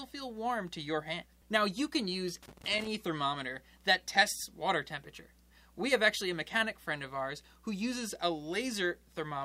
feel warm to your hand. Now you can use any thermometer that tests water temperature. We have actually a mechanic friend of ours who uses a laser thermometer